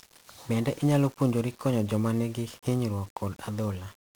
Bende inyalo puonjori konyo jo manigi hinyruok kod adhola.